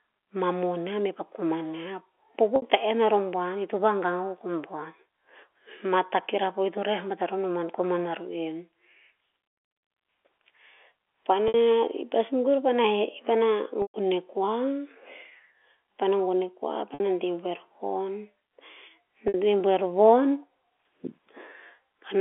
Mah moniah meh pah koman niah. Pukpuk ta enn aroh buan, i to va gang akuk a buan. Mah takirah po ito reh a bat a roh ino buan koman a ru'en. Paena i ta sun gur paena he, i paena gon e kua, paena gon e kua peana deh buer von. Deh buer von, pah